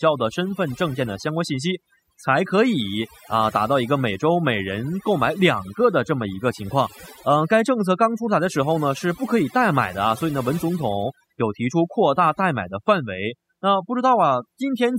效的身份证件的相关信息，才可以啊，达到一个每周每人购买两个的这么一个情况。嗯，该政策刚出台的时候呢，是不可以代买的啊，所以呢，文总统有提出扩大代买的范围。那不知道啊，今天